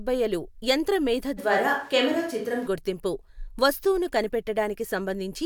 సుబ్బయ్యలు యంత్ర మేథ ద్వారా కెమెరా చిత్రం గుర్తింపు, వస్తువును కనిపెట్టడానికి సంబందించి